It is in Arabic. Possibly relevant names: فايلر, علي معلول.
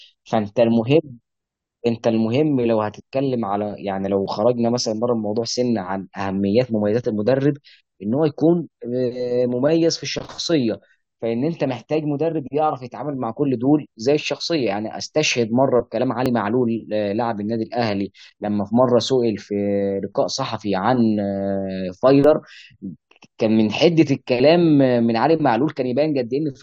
فانت المهم انت المهم لو هتتكلم على يعني لو خرجنا مثلا بره الموضوع سنة عن اهميات مميزات المدرب ان هو يكون آه، مميز في الشخصية فان انت محتاج مدرب يعرف يتعامل مع كل دول زي الشخصية يعني استشهد مرة بكلام علي معلول آه، لاعب النادي الاهلي لما في مرة سئل في لقاء صحفي عن آه، فايلر كان من حده الكلام آه، من علي معلول كان يبان قد ايه ان